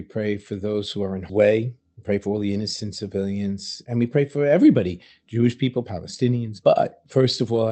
pray for those who are in way. We pray for all the innocent civilians, and we pray for everybody Jewish people, Palestinians. But first of all, I